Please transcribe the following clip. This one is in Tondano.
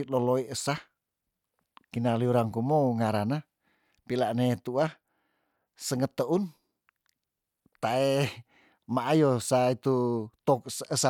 loloi esa kina liurang kumo ngerana peilane tuah senge teun tae maayo sa itu tok se esa